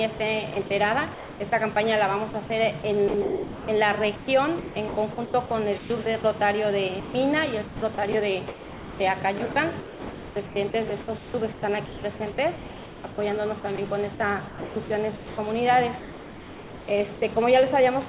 esté enterada. Esta campaña la vamos a hacer en, la región en conjunto con el Club de Rotario de Mina y el Club Rotario de, Acayuca. Los presidentes de estos clubes están aquí presentes apoyándonos también con esta difusión en sus comunidades. Este, como ya les habíamos